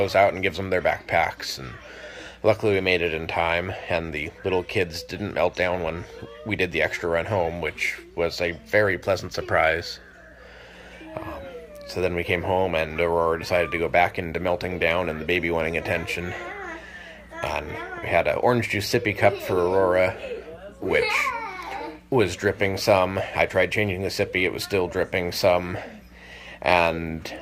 goes out and gives them their backpacks. And luckily, we made it in time, and the little kids didn't melt down when we did the extra run home, which was a very pleasant surprise. Um, so then we came home, and Aurora decided to go back into melting down and the baby wanting attention. And we had an orange juice sippy cup for Aurora, which was dripping some. I tried changing the sippy, it was still dripping some. And